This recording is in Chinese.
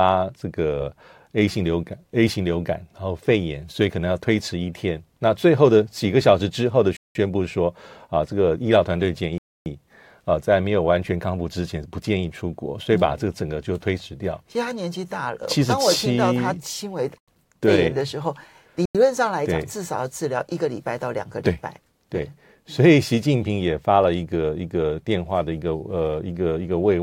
拉这个。A 型流感，A 型流感，然后肺炎，所以可能要推迟一天。那最后的几个小时之后的宣布说，啊，这个医疗团队建议，啊，在没有完全康复之前，不建议出国，所以把这个整个就推迟掉。其实他年纪大了，其实当我听到他轻微肺炎的时候，理论上来讲，至少要治疗一个礼拜到两个礼拜。对，所以习近平也发了一个一个电话的一个呃一个一个慰